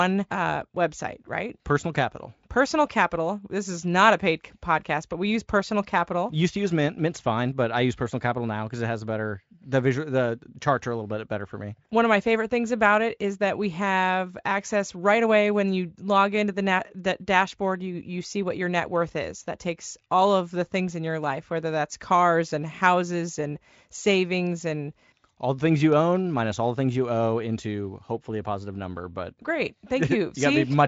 one uh, website, right? Personal Capital. Personal Capital. This is not a paid podcast, but we use Personal Capital. Used to use Mint. Mint's fine, but I use Personal Capital now because it has a better the visual the charts are a little bit better for me. One of my favorite things about it is that we have access right away when you log into the net, the dashboard. You you see what your net worth is. That takes all of the things in your life, whether that's cars and houses and savings and all the things you own minus all the things you owe into hopefully a positive number. But great, thank you. you got to be much